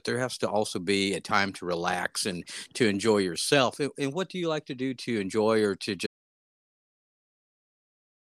there has to also be a time to relax and to enjoy yourself. And what do you like to do to enjoy or to just